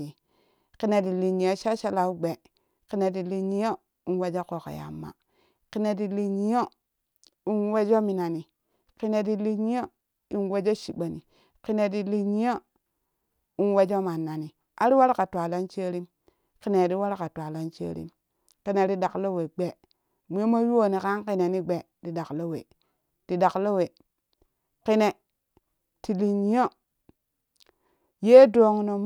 kine ti li niyo shassha lau gbee kine ti li niyo in wejo koko yamma kine ti li niyo in wejo minani kine ti li niyo in wejo chiboni kine ti li niya ln wejo mannani ari waru ka twalan sherim kinei ti waru ka twalan sherim kine ti ɗaklo we gbee muyimma yowani kan kinene gbee ti ɗaklo we ti ɗaklowe kine ti li niyo ye dang no